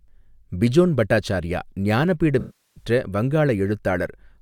Bjorn Bhattacharya ஞானபீட பெற்ற வங்காள எழுத்தாளர்